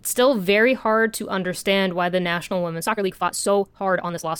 It's still very hard to understand why the National Women's Soccer League fought so hard on this lawsuit